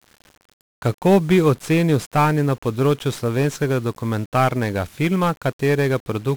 Kako bi ocenil stanje na področju slovenskega dokumentarnega filma, katerega